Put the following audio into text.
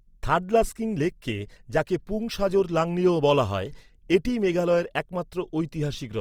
থাডলাস্কিন লেককে, যাকে পুং সাজর নাংলিও বলা হয়। এটিই মেঘালয়ের একমাত্র ঐতিহাসিক